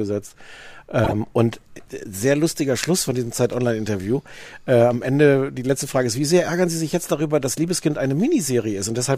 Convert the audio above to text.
umgesetzt. Ähm, und sehr lustiger Schluss von diesem Zeit Online-Interview. Äh, am Ende, die letzte Frage ist, wie sehr ärgern Sie sich jetzt darüber, dass Liebeskind eine Miniserie ist und deshalb